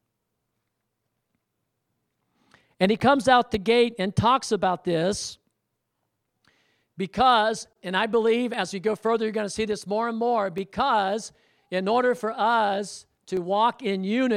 And he comes out the gate and talks about this because, and I believe as we go further, you're going to see this more and more, because in order for us to walk in